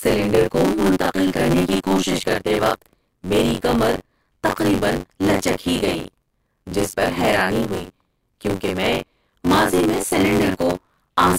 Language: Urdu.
سلنڈر کو منتقل کرنے کی کوشش کرتے وقت میری کمر تقریبا لچک ہی گئی، جس پر حیرانی ہوئی کیونکہ میں ماضی میں سلنڈر کو